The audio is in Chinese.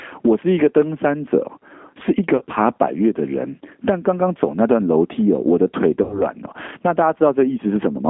：“我是一个登山者。”是一个爬百越的人，但刚刚走那段楼梯哦，我的腿都软了。那大家知道这意思是什么吗？